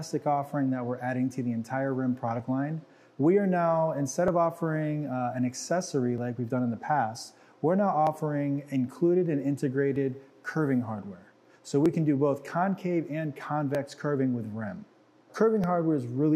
offering that we're adding to the entire REM product line. We are now, instead of offering uh, an accessory like we've done in the past, we're now offering included and integrated curving hardware. So we can do both concave and convex curving with REM. Curving hardware is really